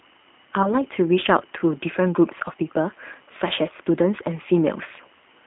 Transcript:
I'll like to reach out to different groups of people such as students and females